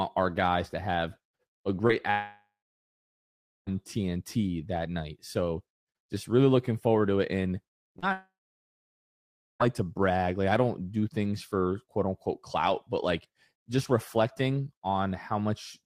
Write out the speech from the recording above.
our guys to have a great TNT that night. So just really looking forward to it and not like to brag. Like I don't do things for quote unquote clout, but like just reflecting on how much